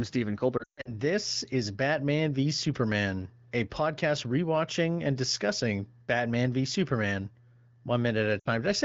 Stephen Colbert. And this is Batman v Superman, a podcast rewatching and discussing Batman v Superman one minute at a time. Did I say